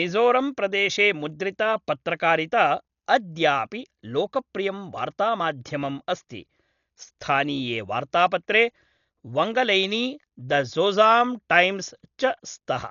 मिज़ोरम्प्रदेशे मुद्रिता पत्रकारिता अद्यापि लोकप्रियं वार्तामाध्यमम् अस्ति; स्थानीये वार्त्तापत्रे, वङ्गलैनी, द ज़ोजाम् टैम्स् च स्तः।